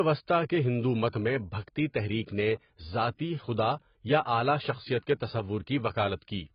وسطی کے ہندو مت میں بھکتی تحریک نے ذاتی خدا یا اعلیٰ شخصیت کے تصور کی وکالت کی۔